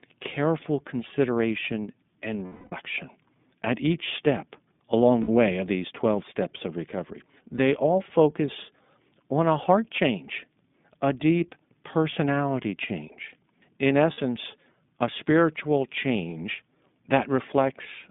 careful consideration and reflection at each step along way of these 12 steps of recovery. They all focus on a heart change, a deep personality change. In essence, a spiritual change that reflects